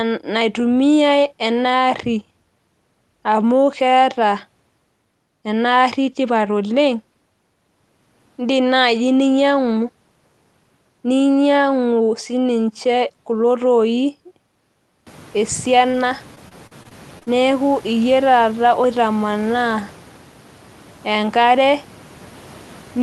naitumiyai ena ari amu keeta ena gari tipat oleng' odim naaji ninyang'u, ninyang'u sii niche kulo toii esiana neeku iyie taata oitamanaa enkare